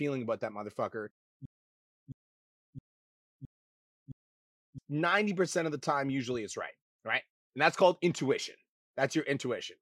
feeling about that motherfucker. 90% of the time, usually it's right. Right. And that's called intuition. That's your intuition.